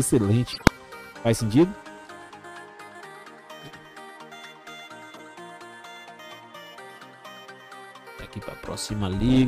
excelente. Faz sentido? Tá aqui para próxima liga.